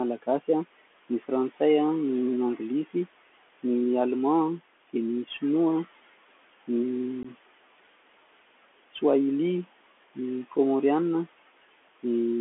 malagasy an, ny frantsay an, ny anglisy, ny alema, ny dia ny sinoa an, ny soahili, ny kômôriana, dia